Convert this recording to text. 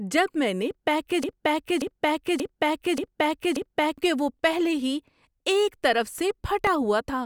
جب میں نے پیکیج کیونکہ وہ پہلے ہی ایک طرف سے پھٹا ہوا تھا!